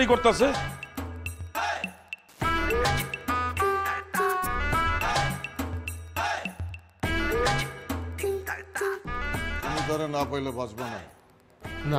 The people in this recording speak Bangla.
করতেছে তোরে না পাইলে বাঁচবো না না